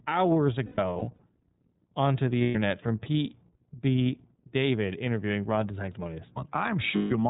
hours ago onto the internet from PB David interviewing Ron DeSanctimonious. I'm sure your